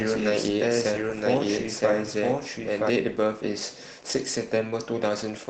IS S Zero nine eight seven four three five Z and Date of birth IS six September two thousand and